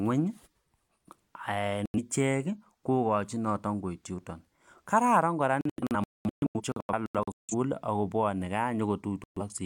nyweny en ichek kogochin noton koityi yuton, kararan kora niton amun imuche kobaa lagok sugul ak kobwone gaa nyogotuitos ak